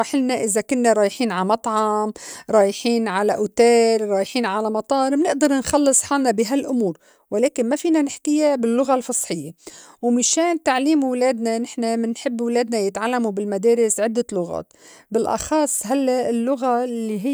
مراحلنا إذا كنّا رايحين عمطعم، رايحين على أوتيل، رايحين على مطار، منئدر نخلّص حالنا بي هالأمور ولكن ما فينا نحكيا باللّغة الفصحية. ومِشان تعليم ولادنا نحن منحب ولادنا يتعلّمو بالمدارس عدّة لُغات بالأخص هلّئ اللّغة الّي